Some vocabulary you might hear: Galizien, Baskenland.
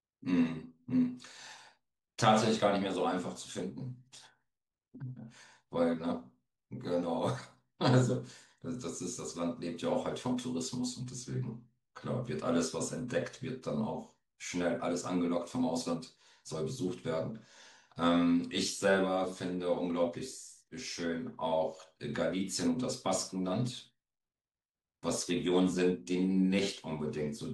Mhm. Mhm. Tatsächlich gar nicht mehr so einfach zu finden, weil, ne, genau. Also das das ist, das Land lebt ja auch halt vom Tourismus und deswegen, klar, wird alles, was entdeckt, wird dann auch schnell alles angelockt vom Ausland, soll besucht werden. Ähm, ich selber finde unglaublich schön auch Galizien und das Baskenland, was Regionen sind, die nicht unbedingt so